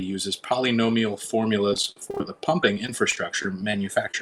uses polynomial formulas for the pumping infrastructure manufacture.